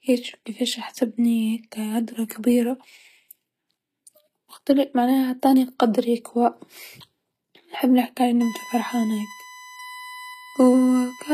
يا شوف كيافش حسبني هاكل هدرت كبيرا معناها عرف عطاني قدري كوا، نحب الحكايه نبدا فرحانه هاكا.